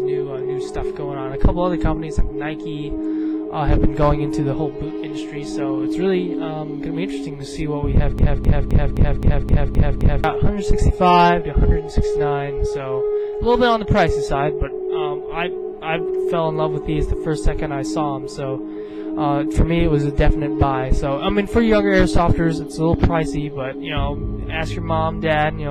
new uh, new stuff going on. A couple other companies like Nike, uh, have been going into the whole boot industry, so it's really um, going to be interesting to see what we have about 165 to 169, so a little bit on the pricey side, but um, I I fell in love with these the first second I saw them, so uh, for me it was a definite buy. So I mean, for younger airsofters, it's a little pricey, but you know, ask your mom, dad, you know,